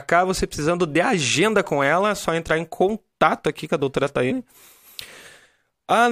cá, você precisando de agenda com ela, é só entrar em contato aqui com a doutora Tayane. A